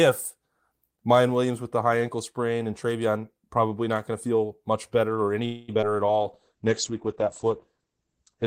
if Miyan Williams with the high ankle sprain and TreVeyon probably not going to feel much better or any better at all next week with that foot. If